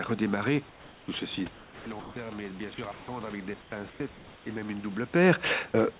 redémarrer. Tout ceci est long terme et bien sûr à prendre avec des pincettes et même une double paire. Euh,